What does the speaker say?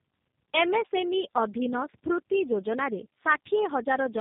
MSME ଅଧୀନ ସ୍ଫୃତି ଯୋଜନାରେ ଷାଠିଏ ହଜାର